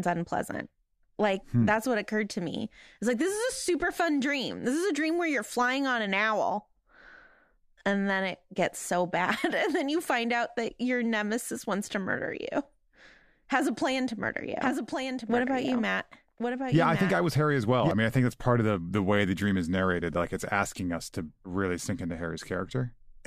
unpleasant. Like hmm. that's what occurred to me. It's like this is a super fun dream. This is a dream where you're flying on an owl. And then it gets so bad and then you find out that your nemesis wants to murder you. Has a plan to murder you. What about you, Matt? Yeah, I think I was Harry as well. I mean, I think that's part of the the way the dream is narrated. Like it's asking us to really sink into Harry's character.